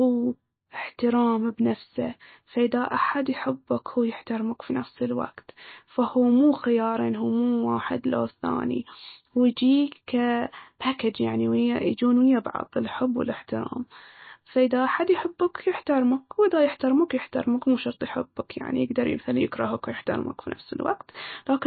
هو احترام بنفسه. فإذا أحد يحبك هو يحترمك في نفس الوقت، فهو مو خيارين هو مو واحد لو الثاني. هو يجي كباكج يعني ويا- يجون ويا بعض الحب والاحترام. فإذا احد يحبك يحترمك، واذا يحترمك يحترمك مو شرط يحبك يعني، يقدر مثلاً يكرهك ويحترمك في نفس الوقت. لكن